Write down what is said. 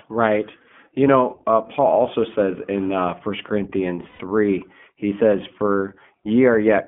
right you know uh, paul also says in uh, 1 corinthians 3 he says for ye are yet